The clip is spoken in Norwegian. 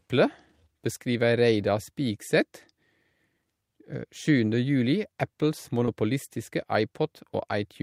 eple» beskriver Reidar Spigseth 7. juli Apples monopolistiske iPod- og